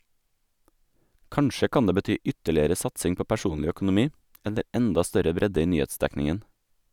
Kanskje kan det bety ytterligere satsing på personlig økonomi, eller enda større bredde i nyhetsdekningen.